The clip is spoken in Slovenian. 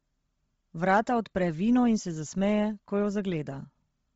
Vrata odpre Vino in se zasmeje, ko jo zagleda.